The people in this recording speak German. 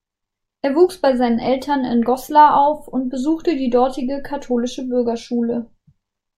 Er wuchs bei seinen Eltern in Goslar auf und besuchte die dortige katholische Bürgerschule.